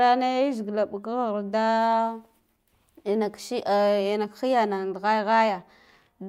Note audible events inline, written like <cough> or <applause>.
kwarane yajgila mbuga ha da inak shi <hesitation> inak gliyana ndi ghaya ghaya